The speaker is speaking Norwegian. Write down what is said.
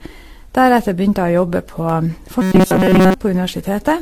Deretter begynte jeg å jobbe på forskningsavdelinga på universitetet.